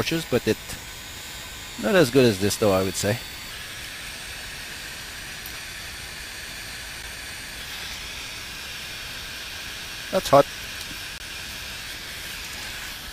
torches, but it not as good as this though, I would say. That's hot.